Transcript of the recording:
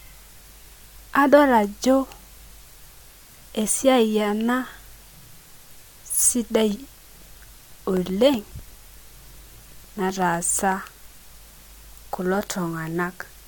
adol ajo esiai ena sidai oleng. naatasaa kulo tunganak